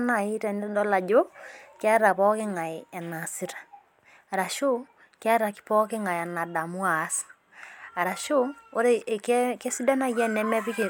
naaji tenidol ajo, keeta pooki ngae enaasita arashu, keeta pooki ngae enadamu aas, arashu ore kesidan naai tenemepik